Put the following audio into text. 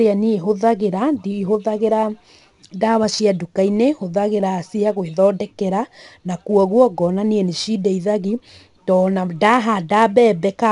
ĩrĩa niĩ hũthagĩra, ndihũthagĩra ndawa cia nduka-inĩ, hũthagĩra cia gwĩthondekera, na koguo, ngona ni nĩcindeithagi, to ona ndahanda mbembe ka